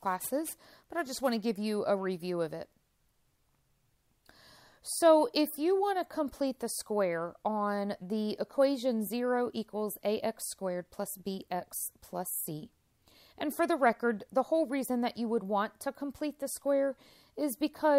classes, but I just want to give you a review of it. So if you want to complete the square on the equation 0 equals ax squared plus bx plus c, and for the record, the whole reason that you would want to complete the square is because